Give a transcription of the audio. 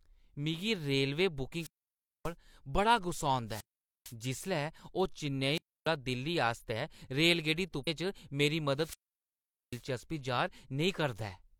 मिगी railway booking बड़ा गुस्सा औंदा जिसलै ओह् चेन्नई कोला दिल्ली आस्तै रेलगड्डी तुप्पने च मेरी मदद दिलचस्पी जाह्‌र नेईं करदा ऐ।